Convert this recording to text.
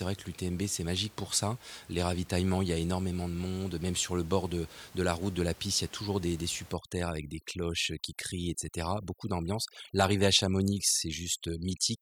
vrai que l'UTMB c'est magique pour ça. Les ravitaillements, il y a énormément de monde, même sur le bord de, de la route de la piste, il y a toujours des, des supporters avec des cloches euh, qui crient, etc. Beaucoup d'ambiance. L'arrivée à Chamonix c'est juste euh, mythique,